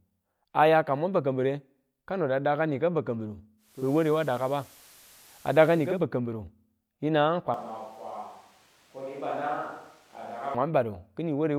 ay ka mwan bau kambire kano nika bau kambiru we ware wa daka ba? a dakin nika bau kambiru yinang kwama fwa ko ni bandanga? ka dakan mwan badu kini ware